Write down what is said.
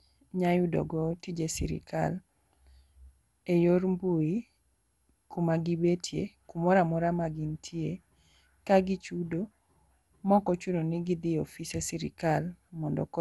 nya yudo go tije sirikal e yor mbui kuma gibetie kumoramora ma gintie ka gichudo mokochuno ni gidhi e ofise sirikal mondo okony